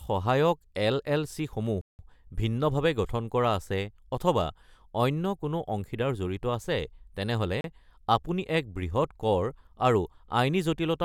সহায়ক এল.এল.চি.-সমূহ ভিন্নভাৱে গঠন কৰা আছে অথবা অন্য কোনো অংশীদাৰ জড়িত আছে, তেনেহ’লে আপুনি এক বৃহৎ কৰ আৰু আইনী জটিলতাৰ